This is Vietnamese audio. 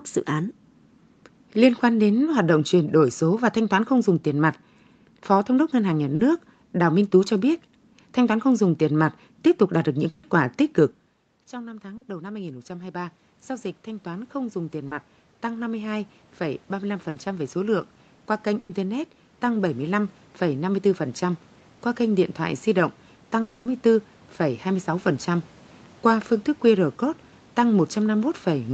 dự án. Liên quan đến hoạt động chuyển đổi số và thanh toán không dùng tiền mặt, Phó Thống đốc Ngân hàng Nhà nước Đào Minh Tú cho biết, thanh toán không dùng tiền mặt tiếp tục đạt được những kết quả tích cực. Trong 5 tháng đầu năm 2023, giao dịch thanh toán không dùng tiền mặt tăng 52,35% về số lượng qua kênh Internet tăng 75,54%, qua kênh điện thoại di động tăng 64,26%, qua phương thức QR code tăng 151,14%.